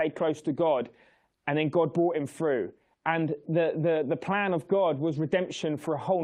close to God, and then God brought him through. And the, the, the plan of God was redemption for a whole